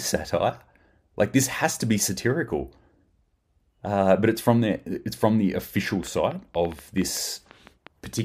satire? Like this has to be satirical." Uh, but it's from the it's from the official site of this